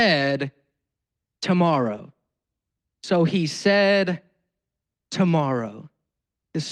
said, Tomorrow. So he said, Tomorrow. This